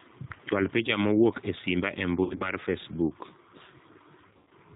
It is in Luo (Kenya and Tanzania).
chwal picha mowuok e simba e mbui mar facebook